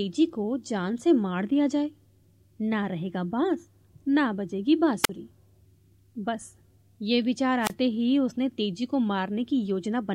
तेजी को जान से मार दिया जाए ना रहेगा बांस ना बजेगी बांसुरी बस ये विचार आते ही उसने तेजी को मारने की योजना